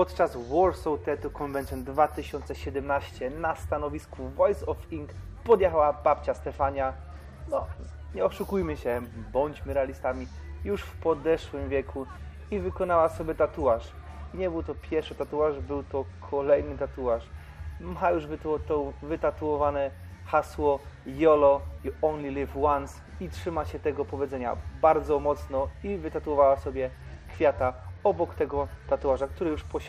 Podczas Warsaw Tattoo Convention 2017 na stanowisku Voice of Ink podjechała babcia Stefania. No, nie oszukujmy się, bądźmy realistami, już w podeszłym wieku i wykonała sobie tatuaż. Nie był to pierwszy tatuaż, był to kolejny tatuaż. Ma już wytatuowane hasło YOLO, You Only Live Once i trzyma się tego powiedzenia bardzo mocno i wytatuowała sobie kwiata obok tego tatuaża, który już posiada,